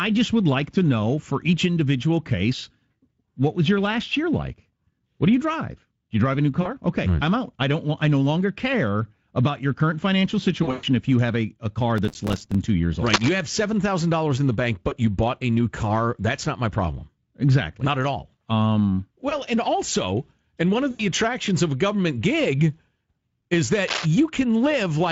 I just would like to know for each individual case, what was your last year like? What do you drive? Do you drive a new car? Okay, right. I'm out. I don't. Want, I no longer care about your current financial situation if you have a, a car that's less than two years old. Right. You have seven thousand dollars in the bank, but you bought a new car. That's not my problem. Exactly. Not at all. Um. Well, and also and one of attractions of a government gig is that you can live like